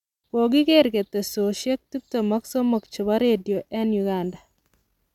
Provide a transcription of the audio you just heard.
Kokiger ketesosiek 23 che bo redio eng Uganda.